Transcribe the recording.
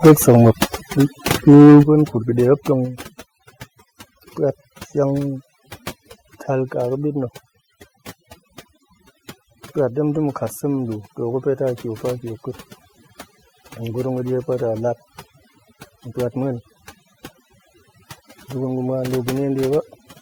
geksekmuop ga̱ ga̱gwen kut ga̱nemuop shang tal ƙaga̱ɓit nna̱, pa̱at ɗem da̱ ma̱kat sem nluu, toe ga̱pet a, kiop a, kiop kiit, ma̱gurum ga̱ ɗie pa̱at a, lat ma̱ pa̱at ma̱en nda̱gurum ga̱ ma̱an luu ga̱nie nɗe ba,